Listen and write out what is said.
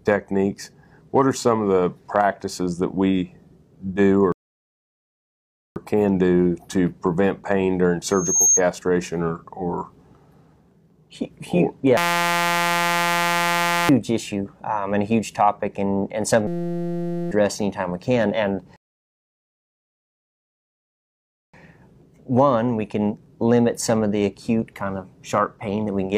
techniques, what are some of the practices that we do or can do to prevent pain during surgical castration or, or yeah, huge issue um, and a huge topic, and, and something addressed anytime we can. And one, we can limit some of the acute kind of sharp pain that we can